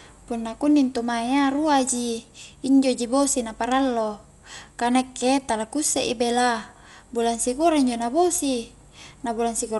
Punna kunni intu mae iya rua ji, injo ji bosi na paralloa ka nakke tala ku isse i bela bulang sikura injo na bosi, na bulang sikura